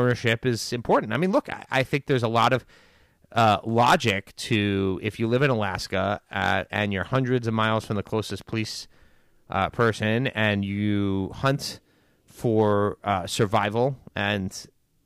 ownership is important. I mean, look, I, I think there's a lot of uh, logic to if you live in Alaska uh, and you're hundreds of miles from the closest police uh, person and you hunt for uh, survival and